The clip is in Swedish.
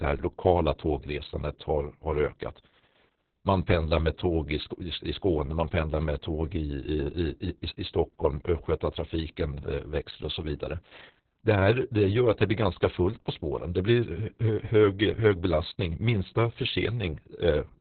det här lokala tågresandet har, har ökat. Man pendlar med tåg i, i Skåne, man pendlar med tåg i, i, i, i Stockholm, Östgötatrafiken eh, växer och så vidare. Det här det gör att det blir ganska fullt på spåren. Det blir hög, hög belastning. Minsta försening eh,